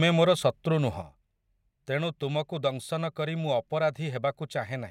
ମୋର ଶତୃ ନୁହଁ, ତେଣୁ ତୁମକୁ ଦଂଶନ କରି ମୁଁ ଅପରାଧି ହେବାକୁ ଚାହେଁ ନାହିଁ